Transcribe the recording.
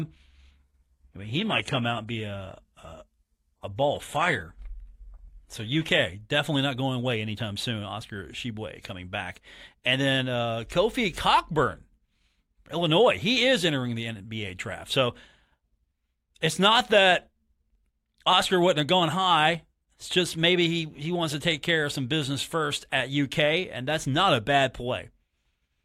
I mean, he might come out and be a a, a ball fire. So UK definitely not going away anytime soon. Oscar Tshiebwe coming back, and then uh, Kofi Cockburn, Illinois. He is entering the NBA draft, so it's not that Oscar wouldn't have gone high it's just maybe he, he wants to take care of some business first at UK, and that's not a bad play.